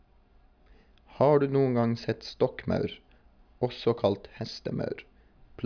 Har du noen gang sett stokkmaur, også kalt hestemaur,